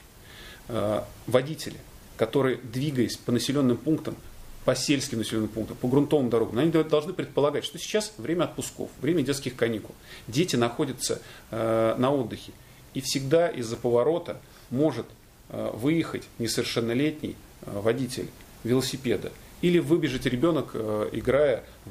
Э, водители, которые, двигаясь по населенным пунктам, по сельским населенным пунктам, по грунтовым дорогам. Но они должны предполагать, что сейчас время отпусков, время детских каникул. Дети находятся э, на отдыхе. И всегда из-за поворота может э, выехать несовершеннолетний э, водитель велосипеда или выбежит ребенок, э, играя